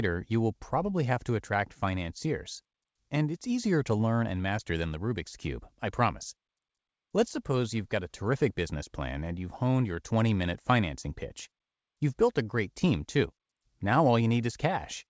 later you will probably have to attract financiers, and it's easier to learn and master than the Rubik's Cube, I promise. Let's suppose you've got a terrific business plan and you've honed your 20 minute financing pitch. You've built a great team, too. Now all you need is cash.